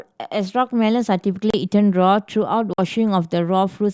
as rock melons are typically eaten raw thorough washing of the raw fruits